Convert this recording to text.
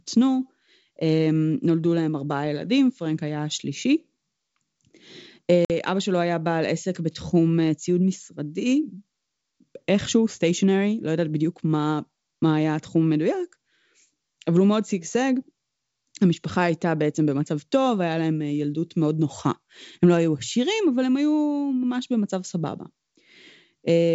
התחתנו. אמ, נולדו להם ארבעה ילדים, פרנק היה השלישי. אה, אבא שלו היה בעל עסק בתחום אה, ציוד משרדי, איכשהו סטיישנרי, לא יודעת בדיוק מה, מה היה התחום המדויק, אבל הוא מאוד שגשג. המשפחה הייתה בעצם במצב טוב, היה להם אה, ילדות מאוד נוחה. הם לא היו עשירים, אבל הם היו ממש במצב סבבה.